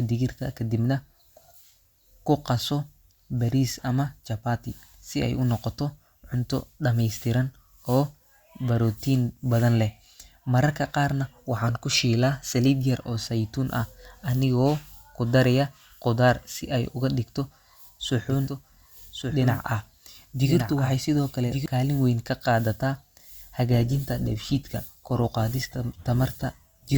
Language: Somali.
digirta kaddibna ku qaso bariis ama chapati si ay u noqoto cunto dhameystiran oo borotiin badan leh. Mararka qaarna waxaan ku shiilaa saliid yar oo saytuun ah anigoo ku daraya khudaar si ay uga dhigto suxuun dhinac ah. Digirtu waxay sidoo kale kaalin weyn ka qaadataa hagaajinta dheef-shiidka, kor u qaadista tamarta